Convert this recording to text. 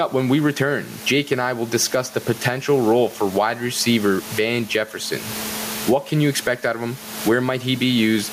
up when we return, Jake and I will discuss the potential role for wide receiver Van Jefferson. What can you expect out of him? Where might he be used?